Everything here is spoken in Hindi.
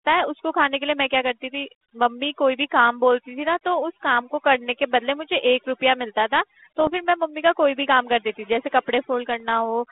पता है उसको खाने के लिए मैं क्या करती थी मम्मी कोई भी काम बोलती थी ना तो उस काम को करने के बदले मुझे एक रुपया मिलता था तो फिर मैं मम्मी का कोई भी काम कर देती थी जैसे कपड़े फोल्ड करना हो